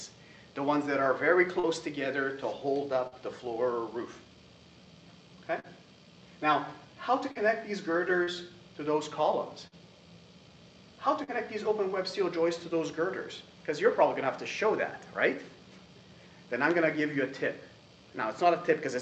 the ones that are very close together to hold up the floor or roof. Okay? Now, how to connect these girders to those columns? How to connect these open web steel joists to those girders? Because you're probably going to have to show that, right? Then I'm going to give you a tip. Now, it's not a tip because it's